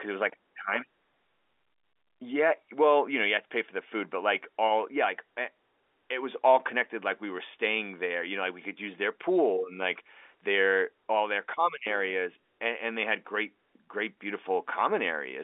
it was like time. Yeah, well, you know, you have to pay for the food, but like all, yeah, like a- it was all connected like we were staying there you know like we could use their pool and like their all their common areas and, and they had great great beautiful common areas